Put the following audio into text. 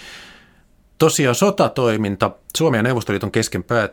Tosiaan sotatoiminta Suomen ja Neuvostoliiton kesken päättyi